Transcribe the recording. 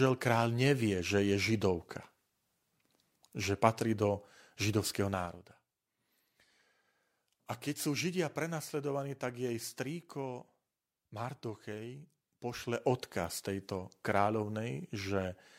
král nevie, že je židovka, že patrí do židovského národa. A keď sú Židia prenasledovaní, tak jej strýko Martochej pošle odkaz tejto kráľovnej, že